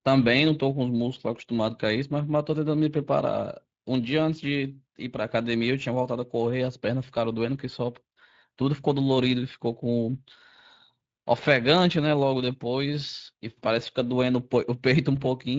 Também não tô com os músculos acostumados com isso, mas, mas tô tentando me preparar. Um dia antes de ir pra academia, eu tinha voltado a correr, as pernas ficaram doendo que só. Tudo ficou dolorido, ficou com ofegante, né? Logo depois. E parece que fica doendo o po- o peito um pouquinho.